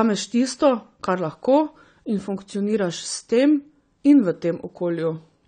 Vzameš tisto, kar lahko, in funkcioniraš s tem in v tem okolju.